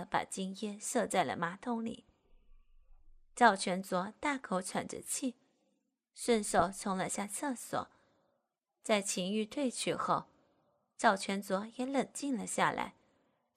把精液射在了马桶里。赵全卓大口喘着气，顺手冲了下厕所。在情欲褪去后，赵全卓也冷静了下来，